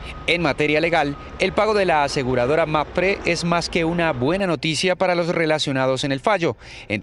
En materia legal, el pago de la aseguradora MAPRE es más que una buena noticia para los relacionados en el fallo, entre